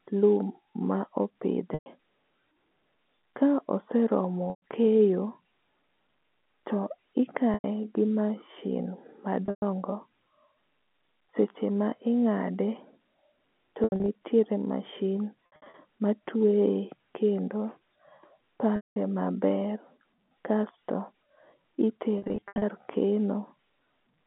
lum ma opidhe. Ka oseromo keyo, to ikaye gi machine madongo, to seche ma ingáde to nitiere machine matweye kendo pange maber. Kasto itere kar keno